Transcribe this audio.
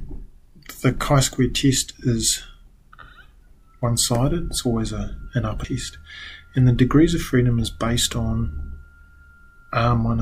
the chi-squared test is one-sided, it's always a, an upper test and the degrees of freedom is based on r minus